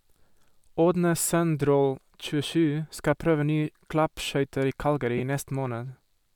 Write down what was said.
Ådne Søndrål (27) skal prøve nye klappskøyter i Calgary i neste måned.